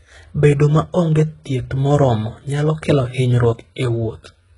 Bedo maonge thieth moromo nyalo kelo hinyruok e wuoth.